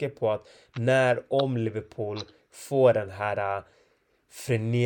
på att när om Liverpool får den här frenetiska